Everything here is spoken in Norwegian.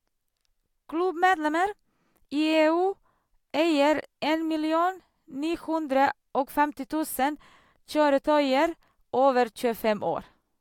Klubbmedlemmer i EU eier 1 950 000 kjøretøyer over 25 år.